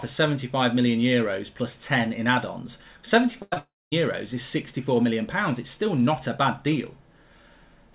75 million euros plus 10 in add-ons. 75 euros is 64 million pounds. It's still not a bad deal.